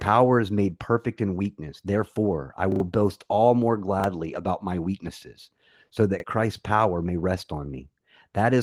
power is made perfect in weakness. Therefore, I will boast all more gladly about my weaknesses, so that Christ's power may rest on me. That is